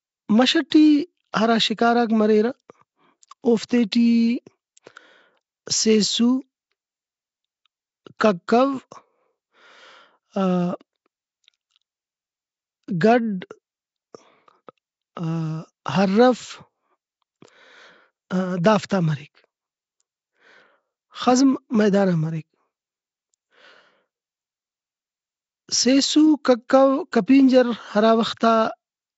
مَش ٹی ہرا شکاراک مریرہ اوفتے ٹی سیسُو، ککو، گڈ، ہرف دافتا مریک۔ خزم میدانا مریک سیسُو، ککو، کپینجر ہرا وختا